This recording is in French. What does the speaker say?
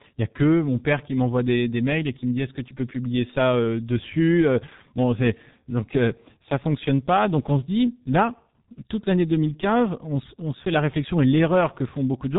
Il y a que mon père qui m'envoie des, mails et qui me dit est-ce que tu peux publier ça euh, dessus. Euh, bon, donc ça euh, ça fonctionne pas. Donc on se dit là. Toute l'année 2015, on, se fait la réflexion et l'erreur que font beaucoup de gens,